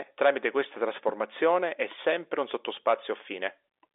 tramite questa trasformazione è sempre un sottospazio affine.